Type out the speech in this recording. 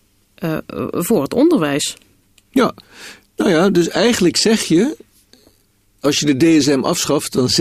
eh, voor het onderwijs? Ja, nou ja, dus eigenlijk zeg je, als je de DSM afschaft, dan